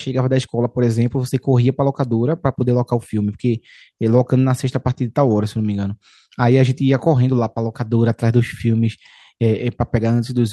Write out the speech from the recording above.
chegava da escola, por exemplo, você corria para locadora para poder locar o filme, porque eh, locando na sexta a partir de tal hora, se eu não me engano. Aí a gente ia correndo lá para locadora atrás dos filmes, para pegar antes dos